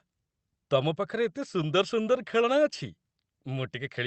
ତମ ପାଖରେ ଏତେ ସୁନ୍ଦର ସୁନ୍ଦର ଖେଳଣା ଅଛି । ମୁଁ ଟିକେ